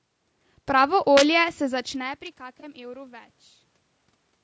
Pravo olje se začne pri kakem evru več.